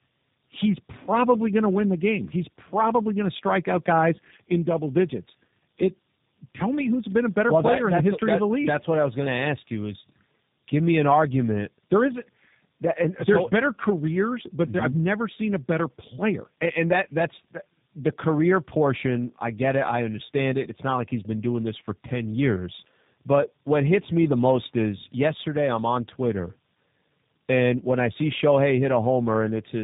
he's probably going to win the game. He's probably going to strike out guys in double digits tell me who's been a better well, player that, in the history what, that, of the league. That's what I was going to ask you is give me an argument. There is that, and, there's so, better careers, but there, mm-hmm. I've never seen a better player. And, and that that's the, the career portion. I get it. I understand it. It's not like he's been doing this for 10 years. But what hits me the most is yesterday I'm on Twitter and when I see Shohei hit a homer and it's his